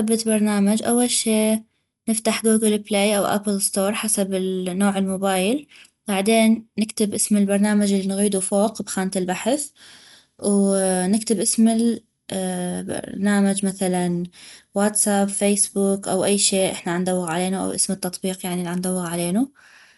نثبت برنامج أول شي نفتح كوكل بلي او أبل ستور حسب ال <> نوع المبايل بعدين نكتب أسم البرنامج ألنغيدو فوق بخانة البحث ونكتب أسم ال <> برنامج مثلا واتس اب فيس بوك أو أي شي احنا عندوغ علينو أو أسم التطبيق يعني العندوغ علينو